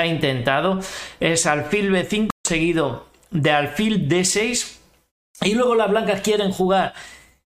ha intentado es alfil B5 seguido de alfil D6 y luego las blancas quieren jugar